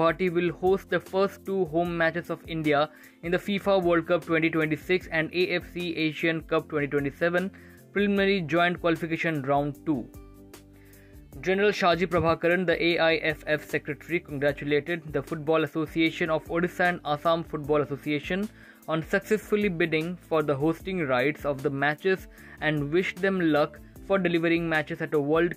Guwahati will host the first two home matches of India in the FIFA World Cup 2026 and AFC Asian Cup 2027 preliminary joint qualification round 2. General Shaji Prabhakaran, the AIFF secretary, congratulated the Football Association of Odisha and Assam Football Association on successfully bidding for the hosting rights of the matches and wished them luck for delivering matches at a world